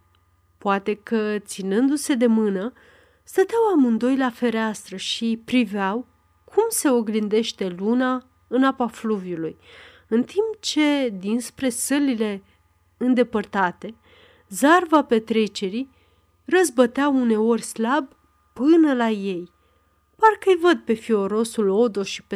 Poate că, ținându-se de mână, stăteau amândoi la fereastră și priveau cum se oglindește luna în apa fluviului, în timp ce, dinspre sălile îndepărtate, zarva petrecerii răzbătea uneori slab până la ei. Parcă-i văd pe fiorosul Odo și pe